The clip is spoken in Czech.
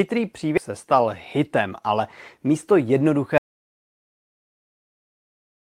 Chytrý přívěsek se stal hitem, ale místo jednoduchého tašky